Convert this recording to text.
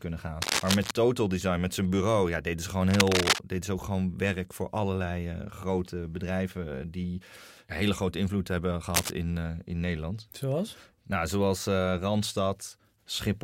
kunnen gaan. Maar met Total Design, met zijn bureau, ja, dit is gewoon heel. Dit is ook gewoon werk voor allerlei eh, grote bedrijven eh, die hele grote invloed hebben gehad in, eh, in Nederland. Zoals? Nou, zoals Randstad. Schiphol,